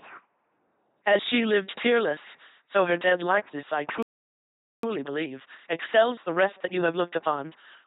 mother. As she lived peerless, so her dead likeness, I truly believe, excels the rest that you have looked upon,